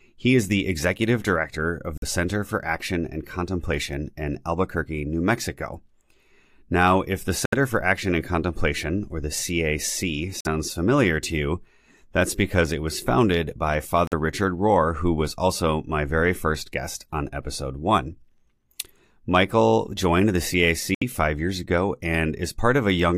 He is the executive director of the Center for Action and Contemplation in Albuquerque, New Mexico. Now, if the Center for Action and Contemplation, or the CAC, sounds familiar to you, that's because it was founded by Father Richard Rohr, who was also my very first guest on episode one. Michael joined the CAC five years ago and is part of a younger